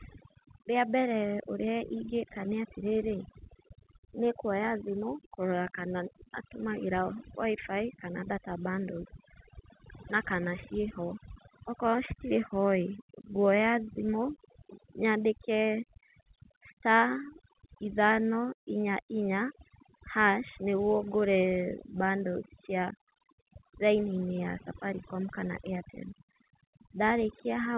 Wambere ũrĩa ingĩka nĩatĩrĩrĩ, nĩkwoya thimũ, kũrora kana atũmagĩra WIFI kana data bundles nakana ciĩho. Okorwo citirĩhoĩ. Nguoya thimũ nyandĩke star ithano inya inya haci, nĩguo ngũre bundles cia raini ya Safaricom kana Airtel. Ndarĩkia hau